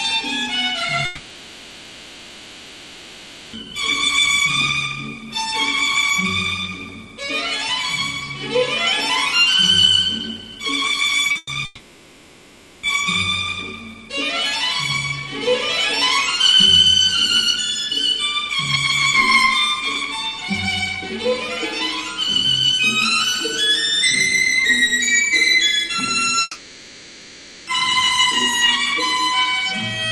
Thank you.